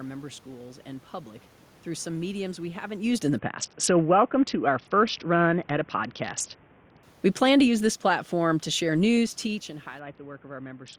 member schools and public through some mediums we haven't used in the past. So, welcome to our first run at a podcast. We plan to use this platform to share news, teach, and highlight the work of our member